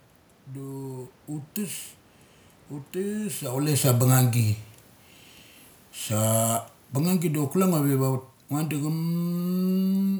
du ut tes utes sa chules a bungngagi. Sa bungngangi da kulengo ve vavat da ngua da chum